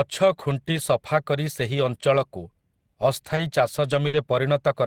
ଗଛ ଖୁଣ୍ଟି ସଫା କରି ସେହି ଅଞ୍ଚଳକୁ, ଅସ୍ଥାୟୀ ଚାଷଜମିରେ ପରିଣତ